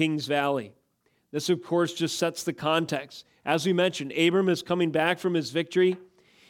king's valley. This, of course, just sets the context. As we mentioned, Abram is coming back from his victory,